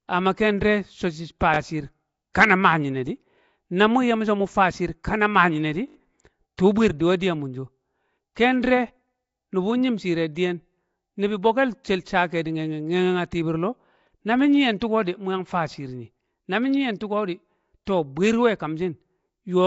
amma ken dire so shi faa shir ka na ma nyine di. Na mun ye mu so mu faa kiir ka na muu nyine di, tuu bwiir diwe diwe di a munjo. Ken dire, nubu nyim shire diyen, nibi bo kel shel sa kedi ngye ngen ngue ngyen a tibir loo. Na min nyen tuu ko di, mu yang faa shiir nyi, na min nyiyen tuko di to bwiir nwe kam shinyo